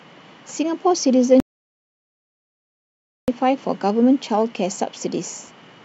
Singapore Citizen qualify for government child care subsidies